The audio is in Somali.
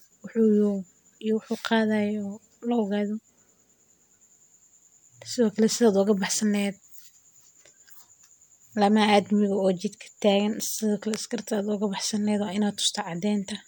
yaho iyo wxu qadayo laogado sithi o kale sida oga baxsan lehed lamaha amniga o jidka tagan sithi oo kale askarta o ga baxsan lehed waa ina tusta cadenta